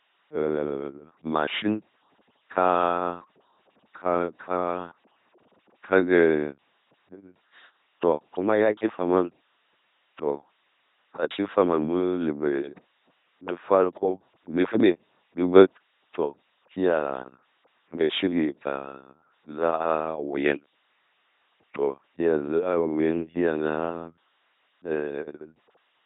machine ‘’kakaka nzɚ’’ ma yake famɚh achi famɚnn mɨ lɨba nggɨ farko nggɨ gɓɚk a gɚ shiri ka a wuyen to ya dzɨ a wuyen hɨya naha